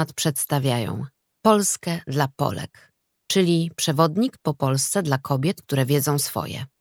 przedstawiają Polskę dla Polek, czyli przewodnik po Polsce dla kobiet, które wiedzą swoje.